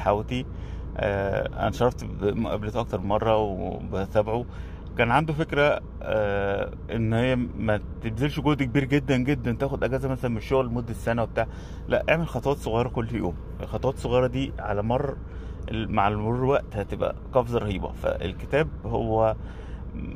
آه أنا شرفت بمقابلته أكتر مرة وبتابعه كان عنده فكرة آه إن هي ما تبذلش جهد كبير جدا جدا تاخد أجازة مثلا من الشغل لمدة سنة وبتاع لا اعمل خطوات صغيرة كل يوم الخطوات الصغيرة دي على مر مع مرور الوقت هتبقى قفزة رهيبة فالكتاب هو